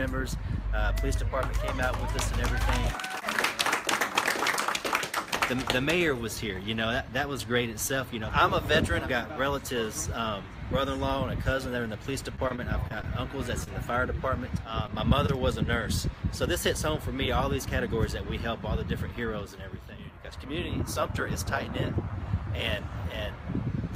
members. Uh, police department came out with us and everything the, the mayor was here. You know, that, that was great itself. You know, I'm a veteran. I've got relatives, um, brother-in-law and a cousin that are in the police department. I've got uncles that's in the fire department. Uh, my mother was a nurse. So this hits home for me, all these categories that we help, all the different heroes and everything. Because community, Sumter is tight-knit. And, and